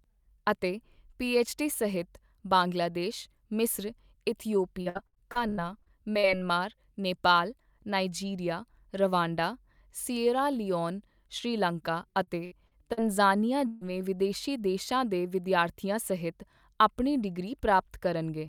ਅਤੇ ਪੀਐੱਚਡੀ ਸਹਿਤ ਬੰਗਲਾਦੇਸ਼, ਮਿਸ੍ਰ, Ethiopia, Ghana, Myanmar, Nepal, Nigeria, Rwanda, Sierra Leone, Sri Lanka ਅਤੇ ਤਨਜ਼ਾਨੀਆ ਜਿਵੇਂ ਵਿਦੇਸ਼ੀ ਦੇਸ਼ਾਂ ਦੇ ਵਿਦਿਆਰਥੀਆਂ ਸਹਿਤ ਆਪਣੀ ਡਿਗਰੀ ਪ੍ਰਾਪਤ ਕਰਨਗੇ।